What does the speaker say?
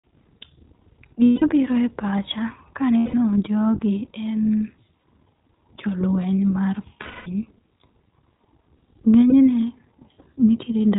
biro e pacha kaneno jogi en jolweny mar piny. Ng'enyne nitiere